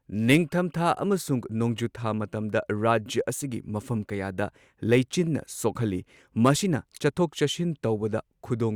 ꯅꯤꯡꯊꯝꯊꯥ ꯑꯃꯁꯨꯡ ꯅꯣꯡꯖꯨꯊꯥ ꯃꯇꯝꯗ ꯔꯥꯖ꯭ꯌ ꯑꯁꯤꯒꯤ ꯃꯐꯝ ꯀꯌꯥꯗ ꯂꯩꯆꯤꯟꯅ ꯁꯣꯛꯍꯜꯂꯤ꯫ ꯃꯁꯤꯅ ꯆꯠꯊꯣꯛ ꯆꯠꯁꯤꯟ ꯇꯧꯕꯗ